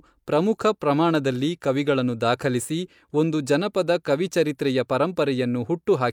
ಪ್ರಮುಖ ಪ್ರಮಾಣದಲ್ಲಿ ಕವಿಗಳನ್ನು ದಾಖಲಿಸಿ ಒಂದು ಜನಪದ ಕವಿ ಚರಿತ್ರೆಯ ಪರಂಪರೆಯನ್ನು ಹುಟ್ಟು